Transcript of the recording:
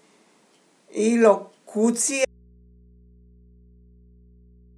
Ilokucija